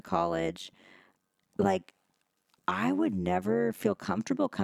college like I would never feel comfortable